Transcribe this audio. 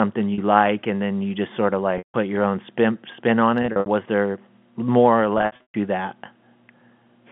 something you like and then you just sort of like put your own spin, spin on it, or was there more or less to that?